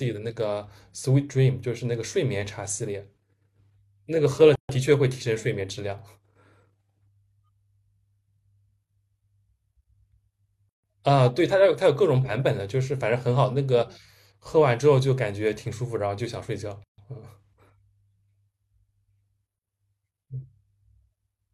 己的那个 Sweet Dream，就是那个睡眠茶系列，那个喝了的确会提升睡眠质量。啊，对，它有它有各种版本的，就是反正很好，那个喝完之后就感觉挺舒服，然后就想睡觉。嗯